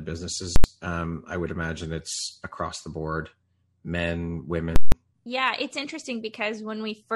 businesses um, i would imagine it's across the board men women yeah it's interesting because when we